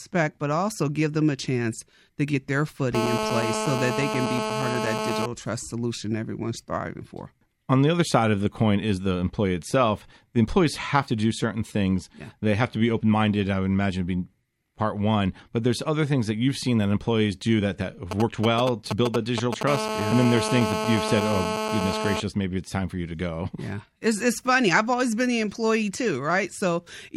respect, but also give them a chance to get their footing in place so that they can be part of that digital trust solution everyone's thriving for on the other side of the coin is the employee itself. The employees have to do certain things. Yeah. They have to be open minded. I would imagine being part one, but there's other things that you've seen that employees do that that have worked well to build that digital trust. Yeah. And then there's things that you've said, oh goodness gracious, maybe it's time for you to go. Yeah. It's, it's funny. I've always been the employee too, right? So